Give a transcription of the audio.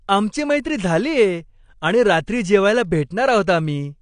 आमची मैत्री झालीये आणि रात्री जेवायला भेटणार आहोत आम्ही.